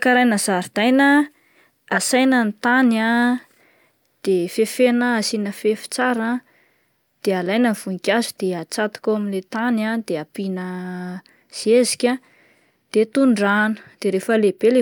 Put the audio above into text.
Fikarakaraina zaridaina asaina ny tany ah de fefena asiana fefy tsara ah de alaina ny voninkazo de atsatoka eo amin'ilay tany ah de ampiana zezika de tondrahana, de rehefa lehibe ilay